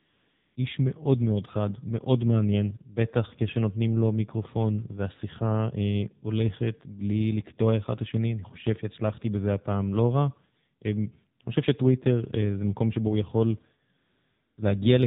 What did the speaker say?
איש מאוד מאוד חד, מאוד מעניין, בטח כשנותנים לו מיקרופון והשיחה אה, הולכת בלי לקטוע אחד את השני, אני חושב שהצלחתי בזה הפעם לא רע. אה, אני חושב שטוויטר אה, זה מקום שבו הוא יכול... להגיע